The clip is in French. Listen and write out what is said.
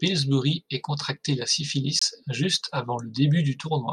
Pillsbury ait contracté la syphilis juste avant le début du tournoi.